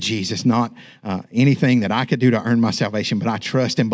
Jesus, not uh, anything that I could do to earn my salvation, but I trust and